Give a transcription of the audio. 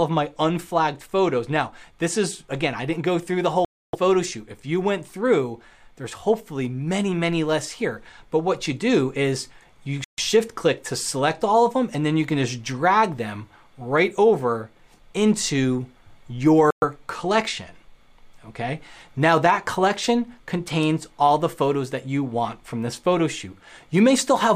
of my unflagged photos. Now, this is, again, I didn't go through the whole photo shoot. If you went through, there's hopefully many, many less here. But what you do is you shift click to select all of them, and then you can just drag them right over into your collection okay? Now that collection contains all the photos that you want from this photo shoot. You may still have